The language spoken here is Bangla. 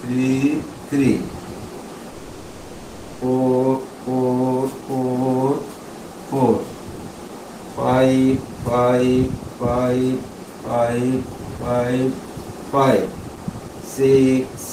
3 3